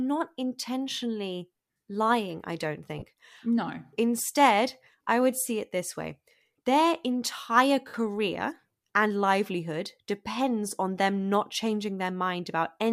not intentionally lying, I don't think. No. Instead, I would see it this way their entire career and livelihood depends on them not changing their mind about